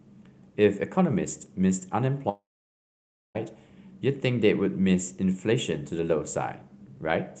if economist missed unemployment side you'd think they would miss inflation to the low side right